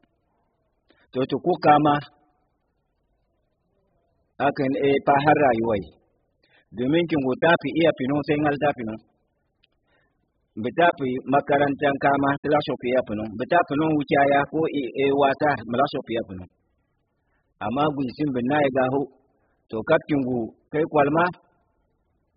toh ti kuk kaama, akin pahar rayuwayi domin omin igu tapi 'iya panungwa sai nghat ta pinung. mbitaa pi makarantan kaama tilak shok pi iya pinung bin ta pinung wukyayas ko waasa ti pi iya pi nung. Amma gwisi bin na yegasu toh kab kigu kai kwalma,